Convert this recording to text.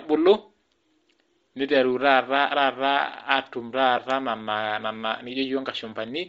nebulu neiteruni taata atum nena nikijo yiook inkashumpani,